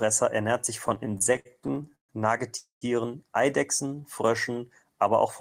ernährt sich von Insekten, Nagetieren, Eidechsen, Fröschen, aber auch von